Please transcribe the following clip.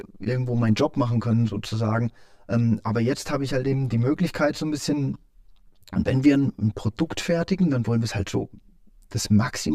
irgendwo meinen Job machen können sozusagen. Ähm, aber jetzt habe ich halt eben die Möglichkeit so ein bisschen, wenn wir ein, ein Produkt fertigen, dann wollen wir es halt so das maximal